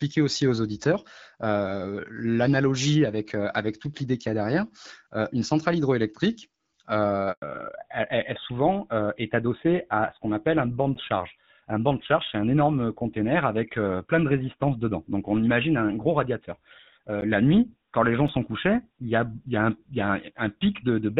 expliquer aussi aux auditeurs l'analogie avec, avec toute l'idée qu'il y a derrière, une centrale hydroélectrique, euh, elle, souvent euh, est adossée à ce qu'on appelle un banc de charge. Un banc de charge, c'est un énorme container avec euh, plein de résistance dedans. Donc on imagine un gros radiateur. Euh, la nuit, quand les gens sont couchés, il y a, y a, un, y a un, pic de, de,